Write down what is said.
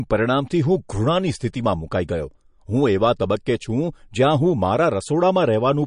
પરિણામથી હું ઘૃણાની સ્થિતિમાં મુકાઈ ગયો. હું એવા તબક્કે છું જ્યાં હું મારા રસોડામાં રહેવાનું